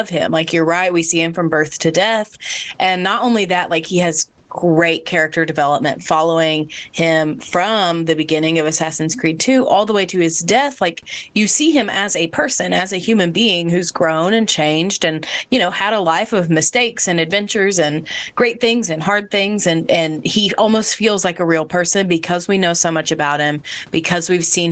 him. Like you're right, we see him from birth to death, and not only that, like he has great character development following him from the beginning of Assassin's mm-hmm. Creed 2 all the way to his death like you see him as a person as a human being who's grown and changed and you know had a life of mistakes and adventures and great things and hard things and and he almost feels like a real person because we know so much about him because we've seen